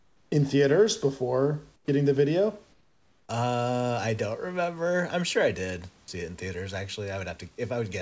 in theaters before getting the video? Uh, I don't remember. I'm sure I did see it in theaters. Actually, I would have to if I would